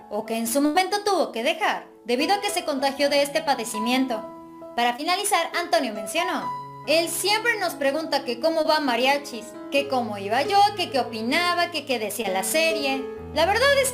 o que en su momento tuvo que dejar, debido a que se contagió de este padecimiento. Para finalizar, Antonio mencionó, él siempre nos pregunta que cómo va Mariachis, que cómo iba yo, que qué opinaba, que qué decía la serie. La verdad es